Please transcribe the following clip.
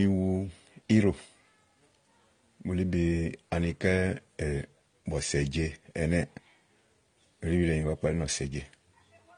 ni wu íɖò. bulíbi anikɛ́ bòsèje bòséje ɛnɛ́ɛ̀ bulíbi le ba kpalí ni bòsèje